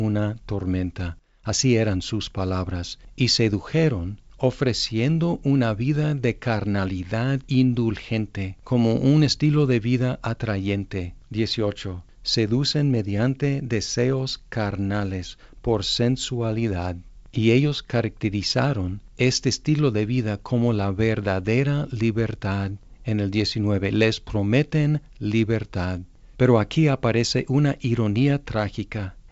una tormenta. Así eran sus palabras, y sedujeron ofreciendo una vida de carnalidad indulgente como un estilo de vida atrayente. 18. Seducen mediante deseos carnales por sensualidad, y ellos caracterizaron este estilo de vida como la verdadera libertad. En el 19 les prometen libertad. Pero aquí aparece una ironía trágica